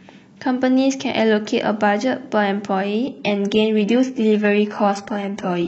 companies can allocate a budget by employee and gain reduced delivery cost per employee